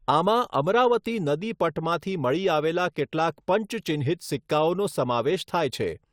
આમાં અમરાવતી નદીપટમાંથી મળી આવેલા કેટલાક પંચ ચિહ્નિત સિક્કાઓનો સમાવેશ થાય છે.